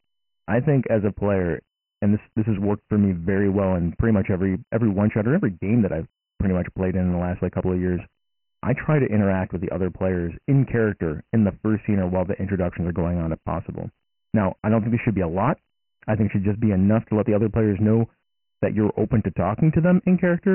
I think as a player, and this this has worked for me very well in pretty much every every one shot or every game that I've pretty much played in, in the last like couple of years. I try to interact with the other players in character in the first scene or while the introductions are going on if possible. Now, I don't think this should be a lot. I think it should just be enough to let the other players know that you're open to talking to them in character